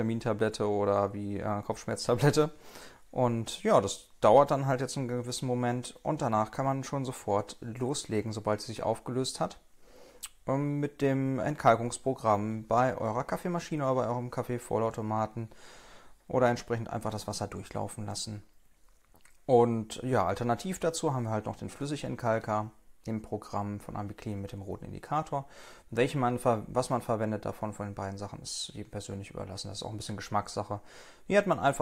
Vitamintablette oder wie äh, Kopfschmerztablette. Und ja, das dauert dann halt jetzt einen gewissen Moment und danach kann man schon sofort loslegen, sobald sie sich aufgelöst hat, ähm, mit dem Entkalkungsprogramm bei eurer Kaffeemaschine oder bei eurem Kaffeevollautomaten oder entsprechend einfach das Wasser durchlaufen lassen. Und ja, alternativ dazu haben wir halt noch den Flüssigentkalker im Programm von Ambiclean mit dem roten Indikator. Welche man, was man verwendet davon von den beiden Sachen ist jedem persönlich überlassen. Das ist auch ein bisschen Geschmackssache. Hier hat man einfach